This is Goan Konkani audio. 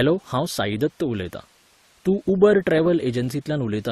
हॅलो हांव साइदत्त उलयतां. तूं उबर ट्रॅव्हल एजंसींतल्यान उलयता न्हूं?